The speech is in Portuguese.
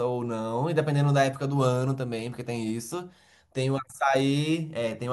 ou não, e dependendo da época do ano também, porque tem isso. Tem o açaí, é, tem o